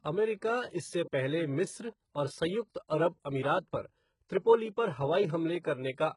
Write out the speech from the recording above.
America इससे पहले मिस्र और संयुक्त अरब अमीरात पर त्रिपोली पर हवाई हमले करने का